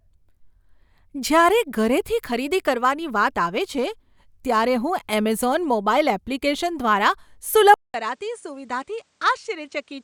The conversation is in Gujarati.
જ્યારે ઘરેથી ખરીદી કરવાની વાત આવે છે ત્યારે હું એમેઝોન મોબાઇલ એપ્લિકેશન દ્વારા સુલભ કરાતી સુવિધાથી આશ્ચર્યચકિત